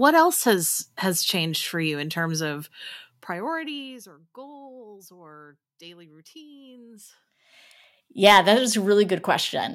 What else has has changed for you in terms of priorities or goals or daily routines? Yeah, that is a really good question.